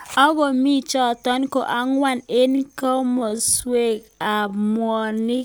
Ako mi chotok ko angwan eng kimostunwek ab mwanik